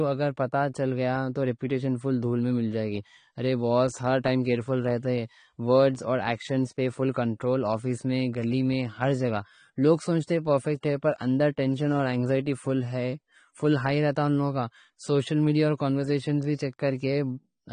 جو اگر پتا چل گیا تو ریپیٹیشن فل دھول میں مل جائے گی۔ رے باس ہر ٹائم کیرفل رہتے ہیں، ورڈز اور ایکشنز پہ فل کنٹرول، آفس میں، گلی میں، ہر جگہ۔ لوگ سمجھتے پرفیکٹ ہے، پر اندر ٹینشن اور انزائٹی فل ہے، فل ہائی رہتا۔ ان لوگا سوشل میڈیا اور کنورسیشنز بھی چیک کر کے